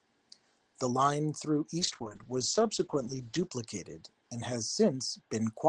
The line through Eastwood was subsequently duplicated and has since been